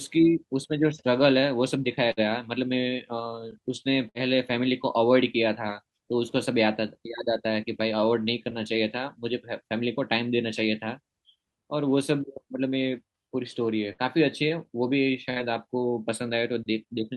उसकी उसमें जो स्ट्रगल है वो सब दिखाया गया मतलब मैं अ, उसने पहले फैमिली को अवॉइड किया था तो उसको सब याद आता याद आता है कि भाई अवॉइड नहीं करना चाहिए था मुझे फैमिली को टाइम देना चाहिए था और वो सब मतलब मैं पूरी स्टोरी है काफी अच्छी है वो भी शायद आपको पसंद आए तो देख देखनी